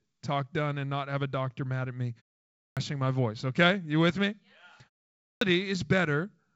talk done and not have a doctor mad at me for thrashing my voice. Okay? You with me? Yeah. Quality is better